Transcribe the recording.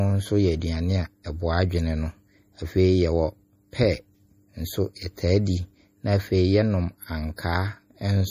nso yɛ aduane a ɛboa adwene no. Afei yɛwɔ 'pear' nso, yɛtaa di a, afei nso yɛnom ankaa